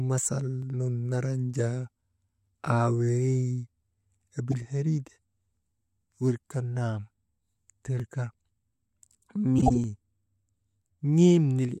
masal nun naran jaa, aa wirii abilheriide, wirka nam tirka, mii n̰em nili,